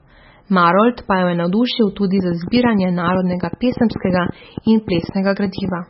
Marolt pa jo je navdušil tudi za zbiranje narodnega pesemskega in plesnega gradiva.